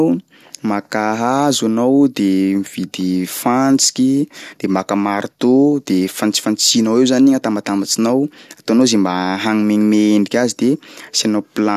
maka hazo anao de mividy fantsiky de maka marteau de fantsifantsihinao eo zany igny atambatambatsinao ataonao ze hagnomeme endriky azy de asianao planche